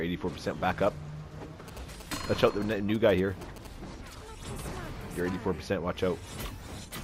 84% back up. Watch out, the new guy here. You're 84%, watch out.